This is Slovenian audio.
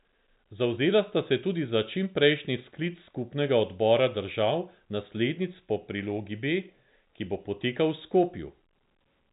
Zavzela sta se tudi za čimprejšnji sklic skupnega odbora držav naslednic po prilogi B, ki bo potekal v Skopju.